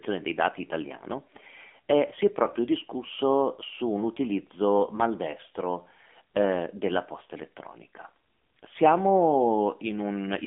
dei dati italiano, eh, si è proprio discusso su un utilizzo maldestro eh, della posta elettronica. Siamo in un